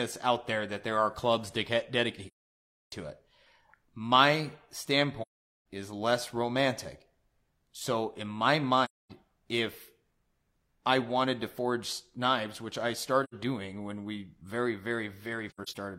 out there that there are clubs de- to it. My standpoint is less romantic. So in my mind, if I wanted to forge knives, which I started doing when we very, very, very first started